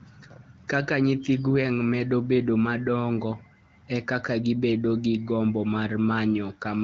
Kaka nyithi gwen medo bedo madongo, e kaka gibedo gi gombo mar manyo kama